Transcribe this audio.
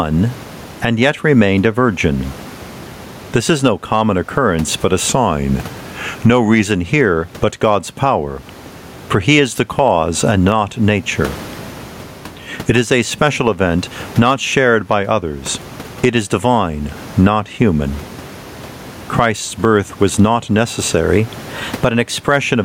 son, and yet remained a virgin. This is no common occurrence, but a sign. No reason here but God's power, for he is the cause and not nature. It is a special event, not shared by others. It is divine, not human. Christ's birth was not necessary, but an expression of